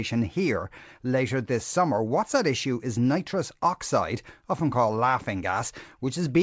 here later this summer. What's at issue is nitrous oxide, often called laughing gas, which is